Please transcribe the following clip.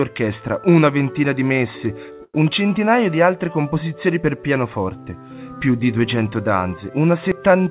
orchestra, una ventina di messe, un centinaio di altre composizioni per pianoforte, più di 200 danze, una settantina